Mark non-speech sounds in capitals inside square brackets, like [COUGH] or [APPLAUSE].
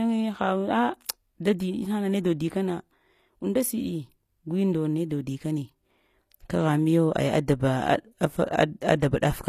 guleye ha ah [NOISE] dadi inahama ne dodi kəna? Unda siɗi gui ndono ne dodi kəni? Ka ghan miyo aya adaba adaba ɗaf